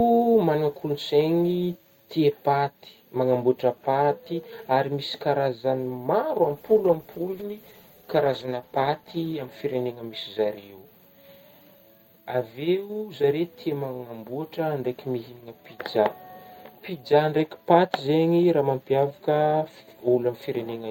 magnana kolotsaigny tia paty, manaboatra paty ary misy karazagny maro am-polo am-pologny karazagna paty amin'ny firenegna misy zare ao, avy eo zare tia manamboatra ndraiky mihinagna pijà, pijà ndraiky paty zegny raha mampiavaka fi-olo a firenegna